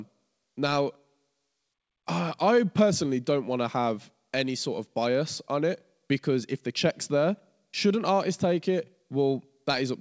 Now, I, personally don't want to have any sort of bias on it because if the check's there, should an artist take it? Well, that is up